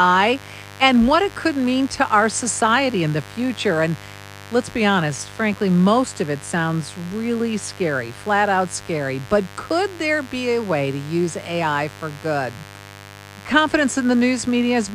AI and what it could mean to our society in the future. And let's be honest, frankly, most of it sounds really scary, flat out scary. But could there be a way to use AI for good? Confidence in the news media has